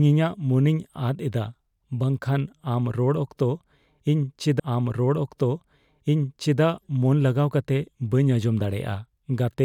ᱤᱧ ᱤᱧᱟᱹᱜ ᱢᱚᱱᱮᱧ ᱟᱫ ᱮᱫᱟ, ᱵᱟᱝᱠᱷᱟᱱ, ᱟᱢ ᱨᱚᱲ ᱚᱠᱛᱚ ᱤᱧ ᱪᱮᱫᱟᱜ ᱢᱚᱱ ᱞᱟᱜᱟᱣ ᱠᱟᱛᱮ ᱵᱟᱹᱧ ᱟᱸᱡᱚᱢ ᱫᱟᱲᱮᱭᱟᱜᱼᱟ ? (ᱜᱟᱛᱮ